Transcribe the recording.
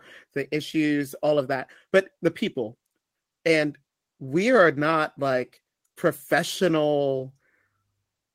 the issues, all of that. But the people and we are not like professional